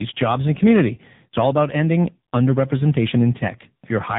jobs, and community. It's all about ending underrepresentation in tech. If you're